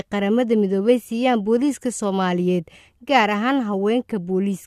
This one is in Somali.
qaramada midoobay siiyaan booliiska soomaaliyeed gaar ahaan haweenka booliiska